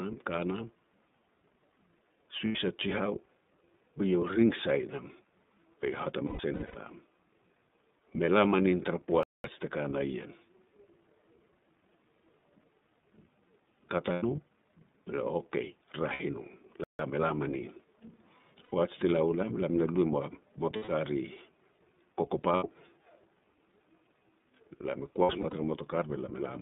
nam, ka nam, suhis a jihao, be eiau e ring sai nam, be iau hat hamas e ne lam, "Me la manin tara poaj teka na ien." Kat a no, be "Okay, raeh i no, lam e la manin." Poaj ti la u lam be lam na lu e moa motokar i Kokopau, be lam koas moa tara motokar, be lam e la